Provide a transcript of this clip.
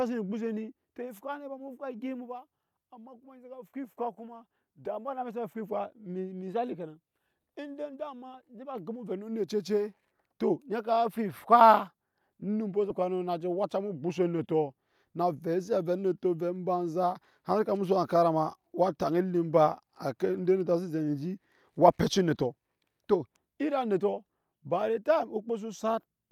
si no gbose ni to efwa ne ba ewu fwa egye mu ba.